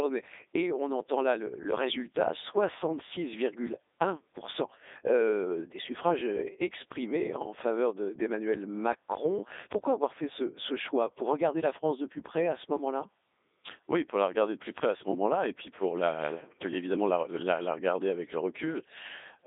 et on entend là le, résultat 66,1%. des suffrages exprimés en faveur d'Emmanuel Macron. Pourquoi avoir fait ce choix Pour regarder la France de plus près à ce moment-là oui, pour la regarder de plus près à ce moment-là, et puis pour la, évidemment la, regarder avec le recul,